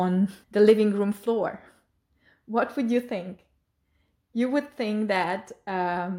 on the living room floor. What would you think? You would think that um,